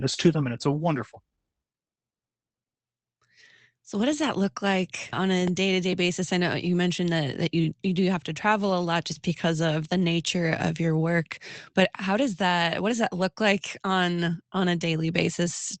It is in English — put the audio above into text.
to them. And it's a wonderful, so, what does that look like on a day to day basis? I know you mentioned that, that you, you do have to travel a lot just because of the nature of your work, but how does that, what does that look like on, on a daily basis,